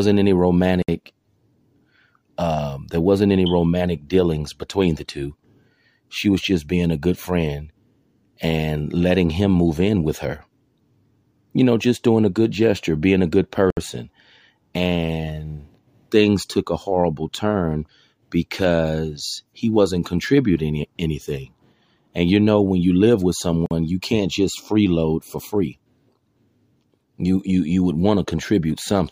wasn't any romantic. Um, there wasn't any romantic dealings between the two. She was just being a good friend and letting him move in with her. You know, just doing a good gesture, being a good person. And things took a horrible turn because he wasn't contributing anything. And you know, when you live with someone, you can't just freeload for free. You you you would want to contribute something.